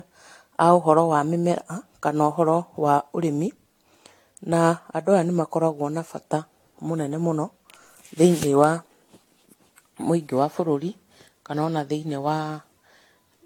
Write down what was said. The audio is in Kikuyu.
a ũhoro wa mĩmera, kana ũhoro wa ũrĩmi, na andũ aya nĩ makoragwo na bata mũnene mũno thĩiniĩ wa mũingĩ wa bũrũri, kana ona thĩiniĩ wa